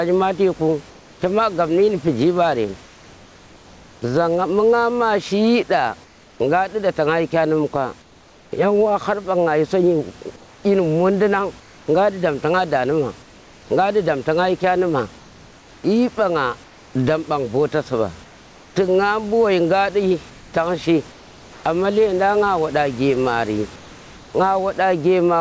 nyimalti ku chema gab ni yin pijiri mɓarem za nga mu̱ nga ma shi yii ɗa, nga ɗi da tanga da nim kwa? yang wa har mɓang nga shi songyi dyin muddina nga ɗi daam ta nga da nima, nga ɓi dam ta nga yi ka nima yi mbanga dam mban bota si mba tik nga mbu wai nga di tan shi, amma lendang nga wada gemari, nga waɗa gema